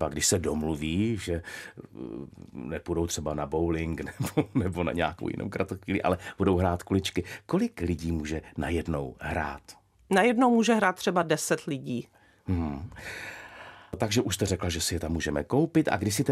když se domluví, že e, nepůjdou třeba na bowling nebo, nebo na nějakou jinou kratokvíli, ale budou hrát kuličky, kolik lidí může najednou hrát? Najednou může hrát třeba 10 lidí. Hmm. Takže už jste řekla, že si je tam můžeme koupit a když si tedy